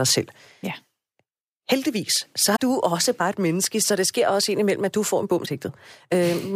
dig selv. Ja. Heldigvis, så du også bare et menneske, så det sker også indimellem, at du får en bums ansigtet. Øh,